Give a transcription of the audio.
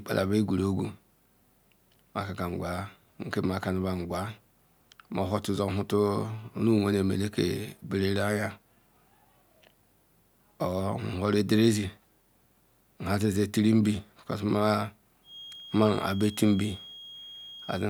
egwarogu ma kenu ba nmezeto zelekazi Remuwenem indeke berere or whoru adery ezi or nzi ti nbi nmemem a bia tinbi aze